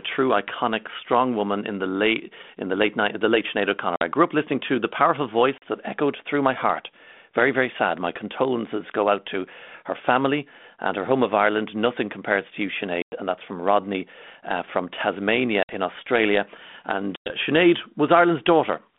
true, iconic, strong woman in the late, in the late night, the late Sinead O'Connor. I grew up listening to the powerful voice that echoed through my heart. Very, very sad. My condolences go out to her family and her home of Ireland. Nothing compares to you, Sinead. And that's from Rodney uh, from Tasmania in Australia. And Sinead was Ireland's daughter.